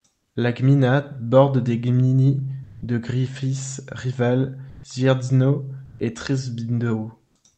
La gmina borde les gminy de Gryfice, Rewal, Świerzno et Trzebiatów.